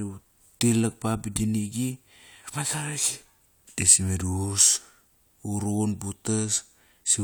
va utilak ba ba gi ngi. Disime da us, uruqun bo utas si